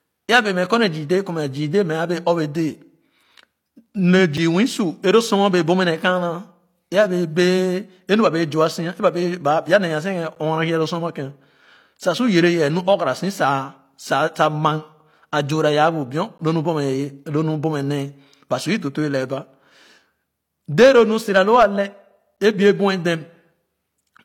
E a bee mɛ kɔ mɛ zü dee kɔ zii dee mɛ a bee ɔp bee dee nee zü su é loo sɔ a bee bamɛ nee kaana é abee béé lu ba wɛa zua sia pya senghe ɔɔ gara gih lo sor ama ken sa su yerɛ yɛɛ nu ogara si sa sa ma a zurra yaa bu biɔn lo nu bomɛ ye lo nu biome nee ba su é tõp tõp ye lẽɛ ba dee lo nu sira lo a lɛɛ é bue bu dem